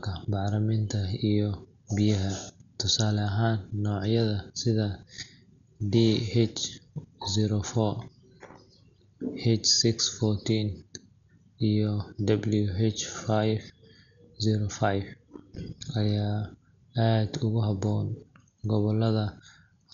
bacriminta iyo biyaha. Tusaale ahaan, noocyada sida DH04, H614, iyo WH505 ayaa aad ugu habboon gobollada